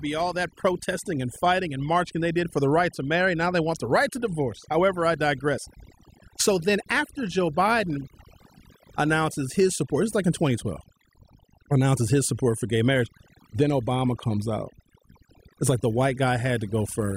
be. All that protesting and fighting and marching they did for the right to marry, now they want the right to divorce. However, I digress. So then, after Joe Biden announces his support, it's like in 2012, announces his support for gay marriage, then Obama comes out. It's like the white guy had to go first,